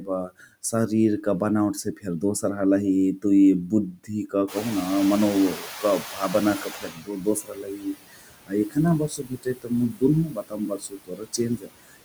एब सरिरक बनावटसे फेरी दोसर हलही तुइ बुध्धिक कहुन अ मनोक भाबना फेरी दोसर हलही । अ एखना बणसु भेटै त मुइ दुनुहु बतवमा बण्सु चेन्ज अ